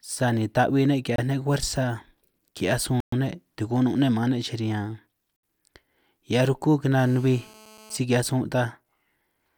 sani ta'bi ne' ki'hiaj ne' fuersa, ki'hiaj sun ne' tuku'nun' ne' ma'an ne' chej riñan, hiaj ruku kana'bij si ki'hiaj sun ta